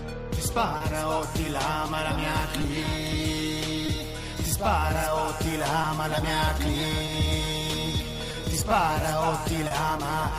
Ti spara o oh, ti lama la mia cli Ti spara o oh, ti lama la mia cli Ti spara o oh, ti lama